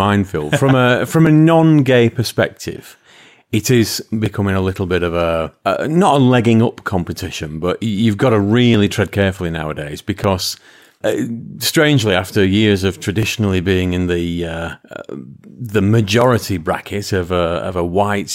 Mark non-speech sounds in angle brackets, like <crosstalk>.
minefield from a <laughs> from a non-gay perspective. It is becoming a little bit of a, a not a legging up competition, but you've got to really tread carefully nowadays because uh, strangely, after years of traditionally being in the uh, uh, the majority bracket of a of a white